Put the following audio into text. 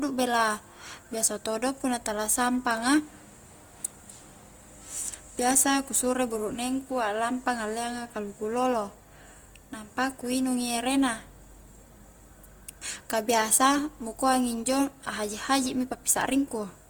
bela, biasa todo punna tala sampanga biasa ku suro buruknengku aklampa ngalleanga kaluku lolo nampa ku inungi ere na ka biasa mukoang injo a haji-haji mi pa'pisakringku